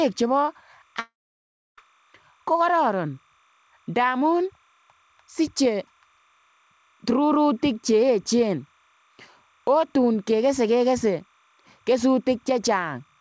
chebo ko kororon ndamun siche rurutik cheechen oo tuun kekese kekese kesutik chechang,